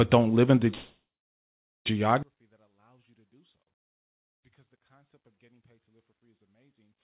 but don't live in the geography that allows you to do so. Because the concept of getting paid to live for free is amazing, you may want to reconsider